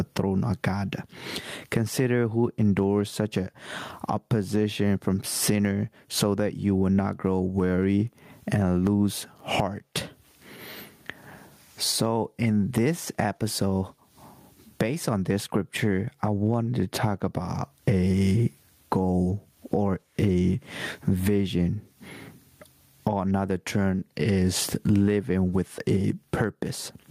throne of God. Consider who endures such a opposition from sinner, so that you will not grow weary and lose heart. So, in this episode, based on this scripture, I wanted to talk about a goal or a vision or another term is living with a purpose.